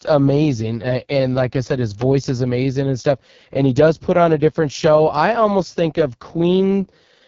amazing. And like I said, his voice is amazing and stuff. And he does put on a different show. I almost think of Queen